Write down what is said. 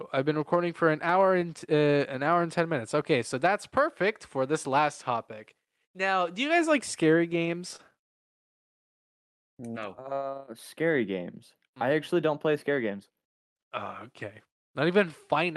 I've been recording for an hour and uh, an hour and ten minutes. Okay, so that's perfect for this last topic. Now, do you guys like scary games? No. Uh, scary games. I mm. actually don't play scary games. Uh, okay. Not even Five